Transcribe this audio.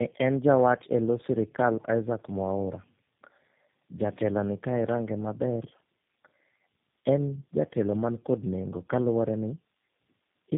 en jawach eloo sirikal Isaa mwaura . Jatelo ni ka irange maber en jatelo man kod nengo kaluwore ni